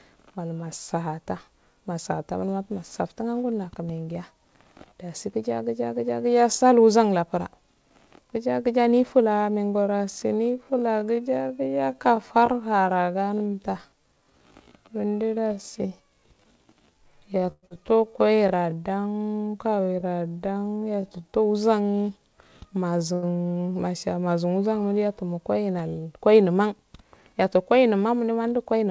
Malum masaha tan malu masaftin an gol menki ya dasi gija gija giija sal wuzan lapara gija gija gija ndifla men gurasi nifula gija gija kafarhara gamta num no dasi yotuto koira dan kawr dan yatutou zan mazin masha zamn wuzan mulya temocoinal koi numan yato koi numan mandu koinuman